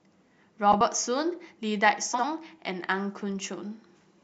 Robert Soon Lee Dai Soh and Ang Yau Choon